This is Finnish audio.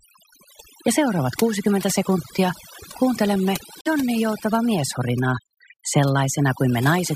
Ja seuraavat 60 sekuntia kuuntelemme Jonni joutava mieshorinaa, sellaisena kuin me naiset